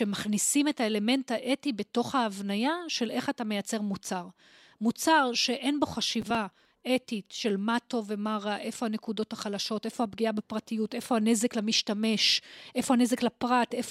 שמכניסים את האלמנט האתי בתוך ההבניה של איך אתה מייצר מוצר. מוצר שאין בו חשיבה אתית של מה טוב ומה רע, איפה הנקודות החלשות, איפה הפגיעה בפרטיות, איפה הנזק למשתמש, איפה הנזק לפרט, איפה